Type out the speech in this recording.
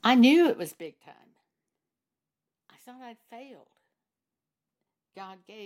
I knew it was big time. I thought I'd failed. God gave